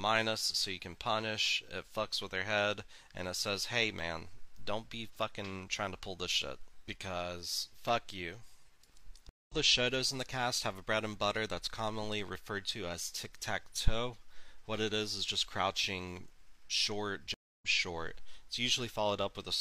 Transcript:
minus so you can punish. It fucks with their head and it says, hey man, don't be fucking trying to pull this shit because fuck you. the shotos in the cast have a bread and butter that's commonly referred to as tic-tac-toe. What it is is just crouching short, short. It's usually followed up with a